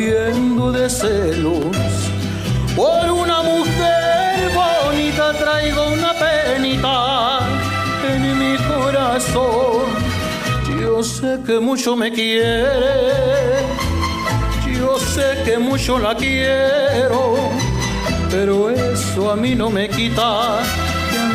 muriendo de celos. Por una mujer bonita traigo una penita en mi corazón. Yo sé que mucho me quiere, yo sé que mucho la quiero, pero eso a mí no me quita que